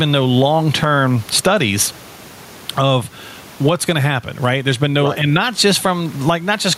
been no long-term studies of what's going to happen, right? There's been no, right. and not just from like, not just